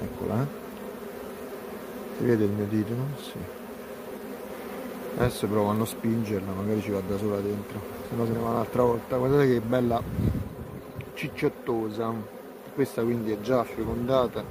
eccola eh. si vede il mio dito? Sì. adesso provo a non spingerla magari ci va da sola dentro se no se ne va un'altra volta guardate che bella cicciottosa questa quindi è già fecondata